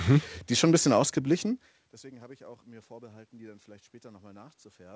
mhm. die ist schon ein bisschen ausgeblichen. Deswegen habe ich auch mir vorbehalten, die dann vielleicht später nochmal nachzufärben